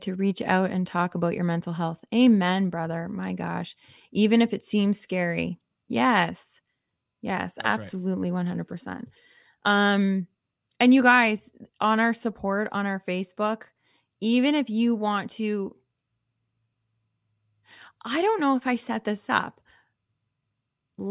to reach out and talk about your mental health. Amen, brother. My gosh. Even if it seems scary. Yes. Yes, That's absolutely right. 100%. Um, and you guys on our support on our Facebook, even if you want to I don't know if I set this up.